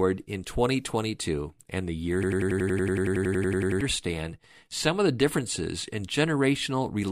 in 2022 and the years understand some of the differences in generational